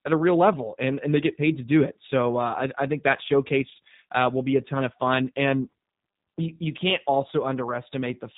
at a real level and, and they get paid to do it. So uh, I, I, think that showcase uh, will be a ton of fun. And you, you can't also underestimate the